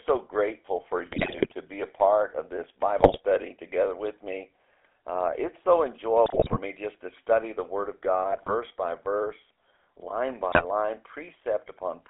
so grateful for you to be a part of this Bible study together with me. Uh, it's so enjoyable for me just to study the Word of God verse by verse, line by line, precept upon